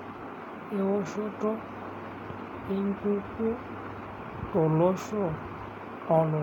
ewoshoto enkukuo tolosho